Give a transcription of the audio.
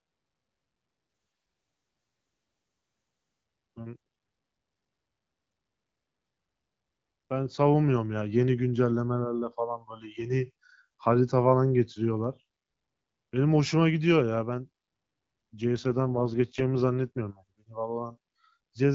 Ben, ben savunmuyorum ya. Yeni güncellemelerle falan böyle yeni harita falan getiriyorlar. Benim hoşuma gidiyor ya. Ben CS'den vazgeçeceğimi zannetmiyorum. Yani. Beni Valorant cezbet